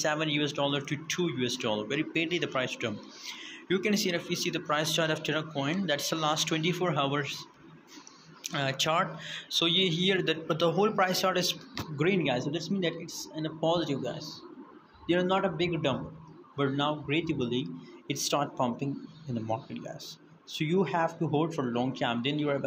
seven US dollar to two US dollar. Very badly the price jump. You can see if you see the price chart of Terra coin. That's the last twenty four hours uh, chart so you hear that but the whole price chart is green guys so this means that it's in a positive guys you are not a big dump but now gradually it start pumping in the market guys so you have to hold for a long time then you are able